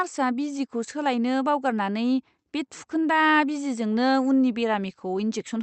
नार्सआ बिजिखौ सोलायनो बावगारनानै बे थुखोन्दा बिजिजोंनो उननि बेरामिखौ इनजेकसन